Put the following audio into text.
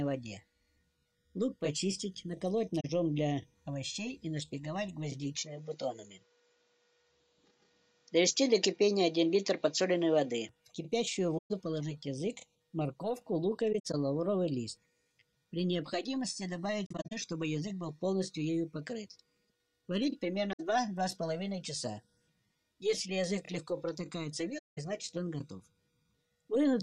воде. Лук почистить, наколоть ножом для овощей и нашпиговать гвоздичными бутонами. Довести до кипения 1 литр подсоленной воды. В кипящую воду положить язык, морковку, луковицу, лавровый лист. При необходимости добавить воды, чтобы язык был полностью ею покрыт. Варить примерно 2-2,5 часа. Если язык легко протыкается вилкой, значит он готов. Вынуть